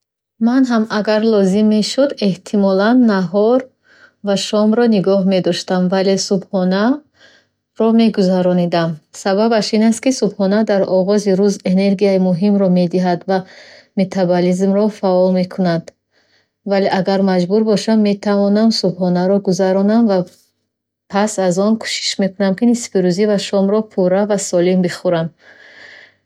Ман ҳам агар лозим мешуд, эҳтимолан наҳор ва шомро нигоҳ медоштам, вале субҳона-ро мегузаронидам. Сабабаш ин аст, ки субҳона дар оғози рӯз энергияи муҳимро медиҳад ва метаболизмро фаъол мекунад. Вале агар маҷбур бошам, метавонам субҳонаро гузаронам, ва пас аз он кӯшиш мекунам, ки нисфирӯзӣ ва шомро пурра ва солим бихӯрам,